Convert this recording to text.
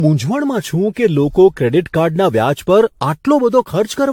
મૂંઝવણમાં છું કે લોકો ક્રેડિટ કાર્ડના વ્યાજ પર આટલો બધો ખર્ચ